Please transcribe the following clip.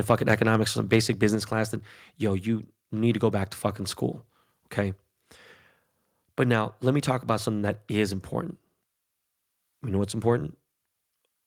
fucking economics, some basic business class, then yo, you need to go back to fucking school. Okay. But now let me talk about something that is important. You know what's important?